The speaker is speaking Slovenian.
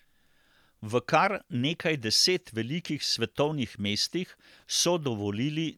V kar nekaj deset velikih svetovnih mestih so dovolili